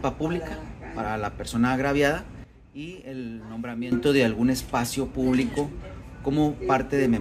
pública para la persona agraviada y el nombramiento de algún espacio público como parte de